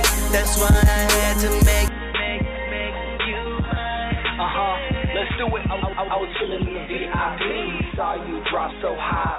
do it. I, I, I was chillin' in the VIP. Saw you drop so hot